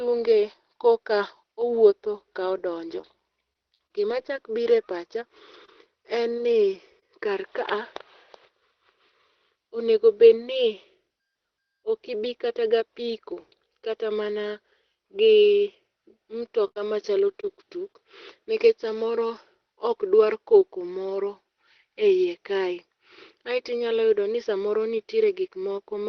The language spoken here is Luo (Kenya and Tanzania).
ochunge, koka owuotho ka odonjo. Gima chakbire pacha en ni kar ka'a, onego bed ni okibi kata gi apiko kata mana gi mtoka machalo tuk tuk. Nikech samoro okdwar koko moro eiekae. Aeto inyalo yudo, ni samoro nitiere gikmoko